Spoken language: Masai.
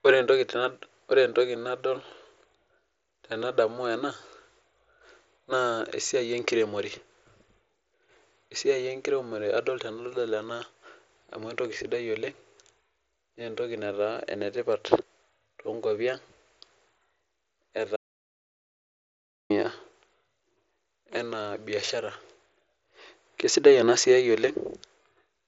Ore ntoki na ore entoki nadol tenadamu ena naa esiaai ekiremore esiaai enkiremore adol tenadol ena amuu entoki sidai oleng, naa entoki naataa enetipat toonkwapi ang etaa aaitumia enaa biashara. Keisidai ena siaai oleng,